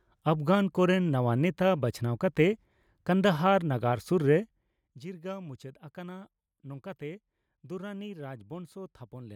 ᱟᱯᱷᱜᱟᱱ ᱠᱚᱨᱮᱱ ᱱᱟᱣᱟ ᱱᱮᱛᱟ ᱵᱟᱪᱷᱱᱟᱣ ᱠᱟᱛᱮ ᱠᱟᱱᱫᱟᱦᱟᱨ ᱱᱟᱜᱟᱨ ᱥᱩᱨ ᱨᱮ ᱡᱤᱨᱜᱟ ᱢᱩᱪᱟᱹᱫ ᱟᱠᱟᱱᱟ, ᱱᱚᱝᱠᱟᱛᱮ ᱫᱩᱨᱨᱟᱱᱤ ᱨᱟᱡᱽᱵᱚᱝᱥᱚ ᱛᱷᱟᱯᱚᱱ